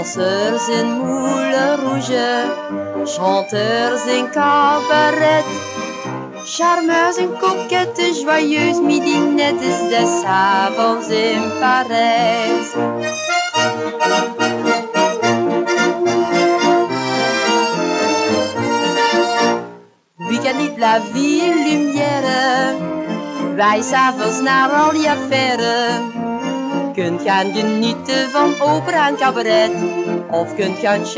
Danseurs in moule rouge, chanteurs in cabaret, charmeurs en coquettes, joyeuses midinettes des avonds in Paris. la ville lumière. Wij s'avonds naar al die affaire. Kunt gaan genieten van opera en cabaret. Of kunt gaan